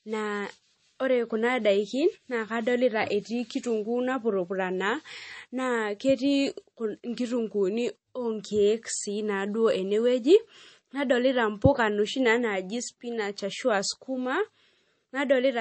na ore kuna tokitin naa kadolta etii kitunguu napurupurana, nakametii nkitungunii onkiek si duo tenewueji, nadolta mpuka noshi naji spinach ashu askuma, nadolta